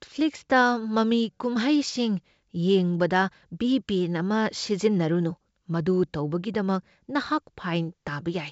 ꯅꯦꯠꯐ꯭ꯂꯤꯛꯁꯇ ꯃꯃꯤ ꯀꯨꯝꯍꯩꯁꯤꯡ ꯌꯦꯡꯕꯗ ꯚꯤ. ꯄꯤ. ꯑꯦꯟ. ꯑꯃ ꯁꯤꯖꯤꯟꯅꯔꯨꯅꯨ꯫ ꯃꯗꯨ ꯇꯧꯕꯒꯤꯗꯃꯛ ꯅꯍꯥꯛ ꯐꯥꯏꯟ ꯇꯥꯕ ꯌꯥꯏ꯫